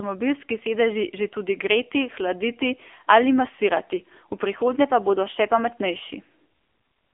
avtomobilski sedeži že tudi greti, hladiti ali masirati, v prihodnje pa bodo še pametnejši.